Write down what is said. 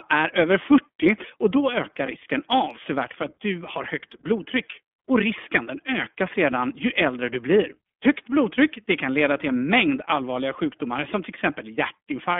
är över 40 och då ökar risken avsevärt för att du har högt blodtryck. Och risken den ökar sedan ju äldre du blir. Högt blodtryck det kan leda till en mängd allvarliga sjukdomar som till exempel hjärtinfarkt